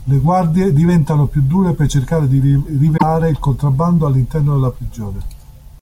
Le guardie diventano più dure per cercare di rivelare il contrabbando all'interno della prigione.